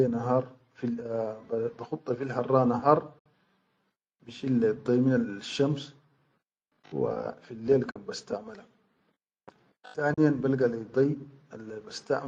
ha nahar ba khuda fil harra nahar bishil leyi dai minal shams wa filel kan bastaʼamala, tiniyan bilga leyi dai al bastaʼamal